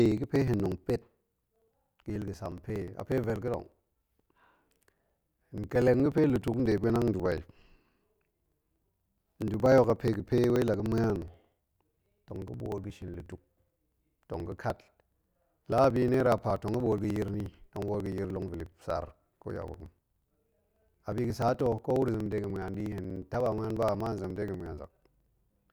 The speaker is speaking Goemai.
ga̱ fe hen tong pet ga̱ yil ga̱sampe, a pe vel ka̱a̱t o. hen ƙeleng ga̱ fe lutuk nɗe pa̱anang ndubai. ndubai hok wai a pe ga̱ fe la ga̱ na̱an tong ga̱ ɓoot ga̱ shin lutuk, tong ga̱ kat. la bi naira paat tong ga̱ ɓoot ga̱ yir ni tong ɓoot ga̱ yir long vilip sar, ko yagurum. abi ga̱ sa to ko wuro zem de ga̱n ma̱an ni, hen taba ma̱an ba ama hen zem de ga̱n ma̱an zak.